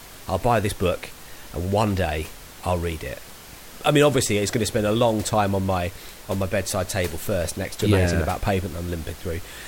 I'll buy this book and one day I'll read it. I mean, obviously, it's going to spend a long time on my on my bedside table first, next to a yeah. about pavement I'm limping through.